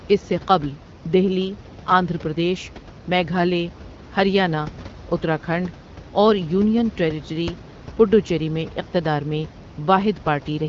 اس سے قبل دہلی، آندھرا پردیش، میگھالیہ، ہریانہ، اتراکھنڈ، اور یونین ٹیریٹری پڈوچیری میں اقتدار میں واحد پارٹی